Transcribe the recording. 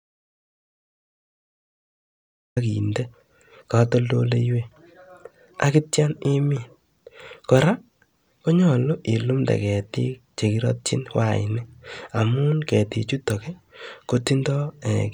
ak kinde katoltoloiwek atiam imin. Kora ko nyalu ilumde ketik che kiratchin wainik amu ketichutok kotindai